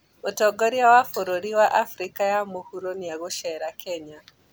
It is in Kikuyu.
Mũtongoria wa bũrũri wa Afrika ya mũhuro nĩegũcera Kenya.